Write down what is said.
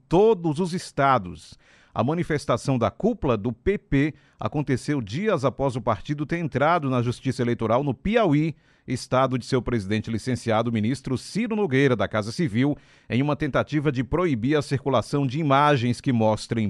todos os estados. A manifestação da cúpula do PP aconteceu dias após o partido ter entrado na Justiça Eleitoral no Piauí, estado de seu presidente licenciado ministro Ciro Nogueira da Casa Civil, em uma tentativa de proibir a circulação de imagens que mostrem